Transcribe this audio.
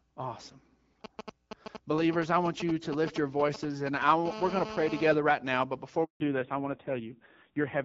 awesome. Believers, I want you to lift your voices and I, we're going to pray together right now. But before do this, I want to tell you, you're heaven